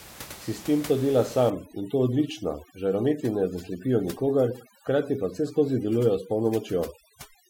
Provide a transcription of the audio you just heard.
Sistem to dela sam, in to odlično, žarometi ne zaslepijo nikogar, hkrati pa vseskozi delujejo s polno močjo.